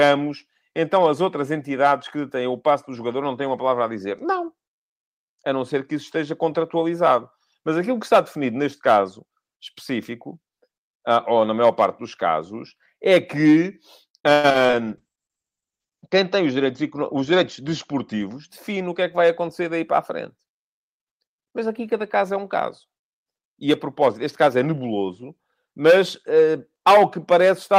Ramos então as outras entidades que detêm o passo do jogador não têm uma palavra a dizer? Não. A não ser que isso esteja contratualizado. Mas aquilo que está definido neste caso específico, ah, ou na maior parte dos casos, é que hum, quem tem os direitos, os direitos desportivos define o que é que vai acontecer daí para a frente. Mas aqui cada caso é um caso. E a propósito, este caso é nebuloso, mas uh, ao que parece, estava